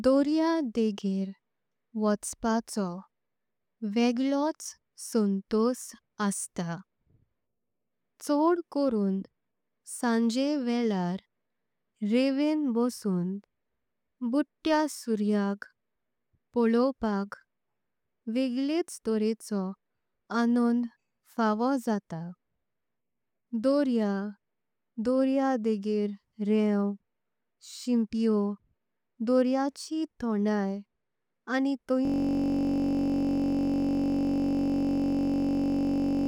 दर्या डेंगर वचपाचो वेगळोच सन्तोस अस्तां। छोड करून सांजे वेलार रेवण भोसून बुद्वेया। सूर्याक पळोवपाक वेगळेच तोरेंच आनंद फावो। जाता दर्या, दर्या डेंगर रेंव, शिम्पेओं, दर्याची। थोंडाई आनी तेंचे